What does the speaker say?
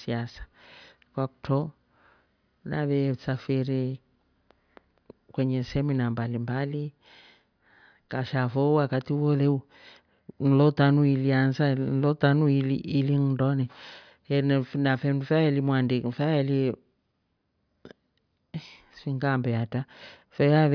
siasa kwakutro navesafiri kwenye semina mbali mbali kashaa foo wakati wo leu nlo tanu ili ansa. nlo tanu ili ili nndoni nafenfe aeli- nfe aeli sijui ngaambe atra fe